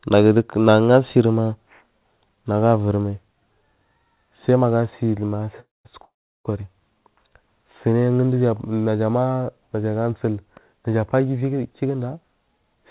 naguduur naguwo asiri ma nagu a vori mai sai magu asi magu asi sukuri siniwon naja ma naja a sul naja a paa kiyiguda